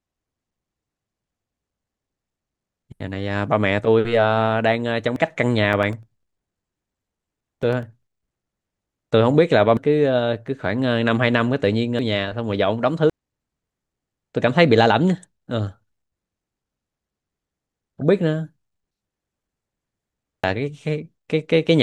Dạo này à, ba mẹ tôi à, đang à, trong cách căn nhà bạn. Tôi tôi không biết là ba Cứ à, cứ khoảng à, năm hai năm cái tự nhiên à, nhà, xong rồi dọn đóng thứ Tôi cảm thấy bị lạ lẫm. Ờ, không biết nữa. là cái cái cái cái cái